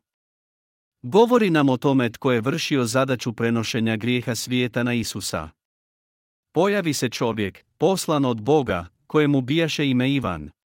Govori nam o tome tko je vršio zadaću prenošenja grijeha svijeta na Isusa. Pojavi se čovjek, poslan od Boga, kojemu bijaše ime Ivan.